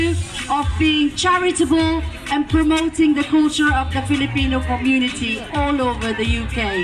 of being charitable and promoting the culture of the Filipino community all over the UK.